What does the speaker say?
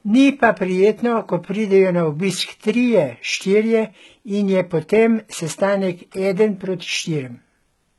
Ni pa prijetno, ko pridejo na obisk trije, štirje, in je potem sestanek eden proti štirim.